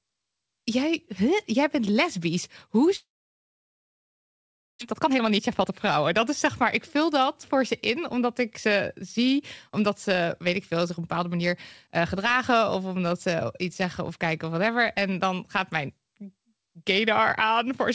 jij, jij bent lesbisch. Hoezo Dat kan helemaal niet. Jij valt op vrouwen. Dat is zeg maar, ik vul dat voor ze in, omdat ik ze zie, omdat ze, weet ik veel, zich op een bepaalde manier eh, gedragen of omdat ze iets zeggen of kijken of whatever. En dan gaat mijn gaydar aan, voor